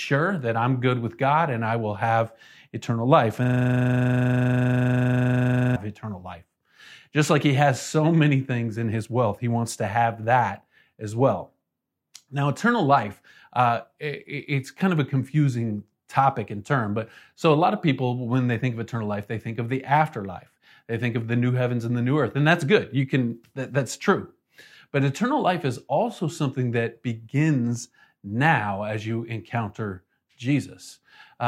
ensure that I'm good with God and I will have eternal life. And eternal life, just like he has so many things in his wealth. He wants to have that as well. Now, eternal life, uh, it, it's kind of a confusing topic and term, but so a lot of people, when they think of eternal life, they think of the afterlife. They think of the new heavens and the new earth, and that's good. You can, that, that's true. But eternal life is also something that begins now as you encounter Jesus.